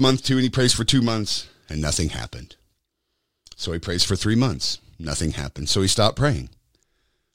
month two and he prays for two months and nothing happened. So he prays for three months. Nothing happened. So he stopped praying